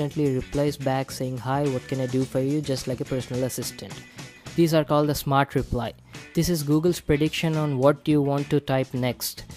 instantly replies back saying hi, what can I do for you? Just like a personal assistant. These are called the smart reply. This is Google's prediction on what you want to type next.